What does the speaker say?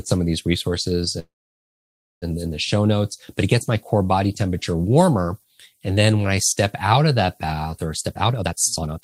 some of these resources in, in the show notes but it gets my core body temperature warmer and then when I step out of that bath or step out of that sauna,